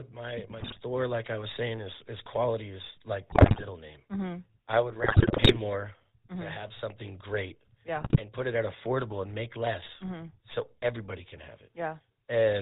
with my my store, like I was saying, is is quality is like my middle name. Mm-hmm. I would rather pay more mm-hmm. to have something great, yeah, and put it at affordable and make less, mm-hmm. so everybody can have it, yeah. And